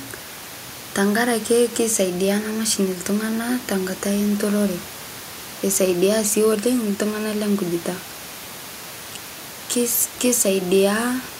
tenkaraki keisadia ena mashini iltunganak tenkata enturore. Keisidai sii oleng iltunganak lenkujita. Keisaidi